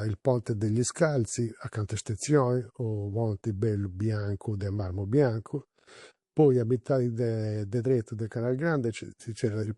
il ponte degli scalzi, acant'e stazioni, u' ponti bellu, biancu, de marmu biancu. Poi a mitadi de tretu de Canal Grande nc'est, si zerriat il